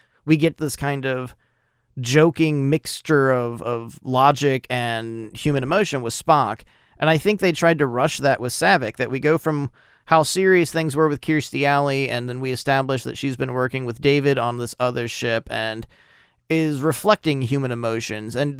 we get this kind of joking mixture of, of logic and human emotion was Spock. And I think they tried to rush that with Saavik, that we go from how serious things were with Kirstie Alley, and then we establish that she's been working with David on this other ship and is reflecting human emotions. And